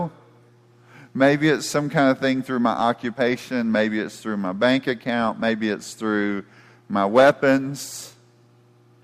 Maybe it's some kind of thing through my occupation. Maybe it's through my bank account. Maybe it's through my weapons.